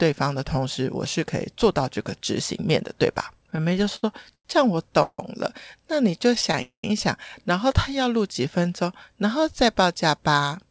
对方的同时，我是可以做到这个执行面的，对吧？妹妹就说：“这样我懂了，那你就想一想，然后他要录几分钟，然后再报价吧。